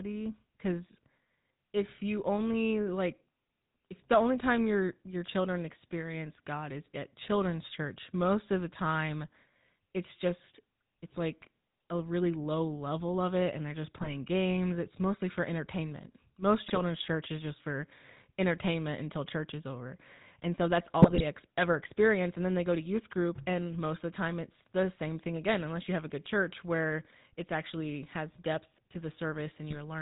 because if you only like if the only time your your children experience god is at children's church most of the time it's just it's like a really low level of it and they're just playing games it's mostly for entertainment most children's church is just for entertainment until church is over. And so that's all they ex- ever experience. And then they go to youth group, and most of the time it's the same thing again, unless you have a good church where it's actually has depth to the service and you're